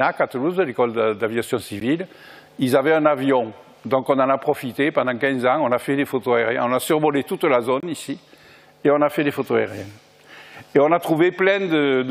à Toulouse, de l'école d'aviation civile. Ils avaient un avion, donc on en a profité pendant 15 ans. On a fait des photos aériennes. On a survolé toute la zone ici et on a fait des photos aériennes. Et on a trouvé plein de,